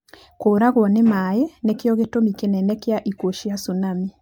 Kũragwo nĩ maĩ nĩkĩo gĩtũmi kĩnene kĩa ikuũ cia cunami.